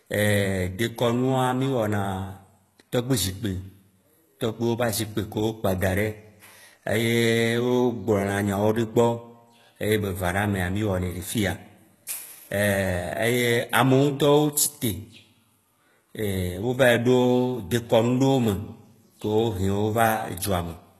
dekɔnua, mì wɔna tɔgbe zikpi, tɔgbiwo ba azikpi yiwo kpa da ɖe eye wo gblɔna nyawo ɖe gbɔ ye be va na emea, mì wɔ nɛ le fiya. ye amewo ŋtɔwo tsite wo va yi ɖo dekɔnu ɖowo me kewo hewo va edzua me